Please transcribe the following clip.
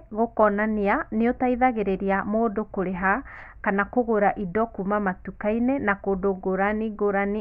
gũkonania nĩgũteithagĩrĩria mũndũ kũrĩha kana kũgũra indo kuuma matukainĩ na kũndũ ngũrani ngũrani,